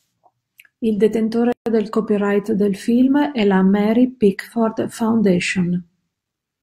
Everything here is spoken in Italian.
Il detentore del copyright del film è la "Mary Pickford Foundation".